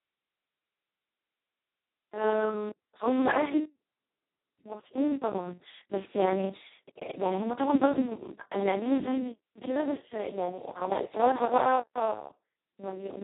أم، هم اهلي موافقين طبعا بس يعني يعني هم طبعا برضو م- قلقانين زي كده بس يعني على اصرارها بقى ما بيقولوش